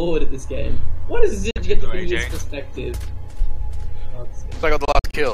lord at this game. What is it to get the biggest perspective? So I got the last kill.